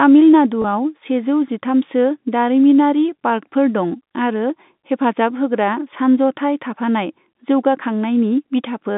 तामिल नादुआव सेजौ जिथामसो दारिमिनारि पार्कफोर दं आरो हेफाजाबहोग्रा सानज'थाय थाफानाय जौगाखांनायनि बिथाफोर